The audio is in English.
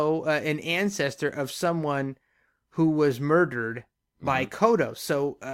uh, an ancestor of someone who was murdered by mm-hmm. Kodo. So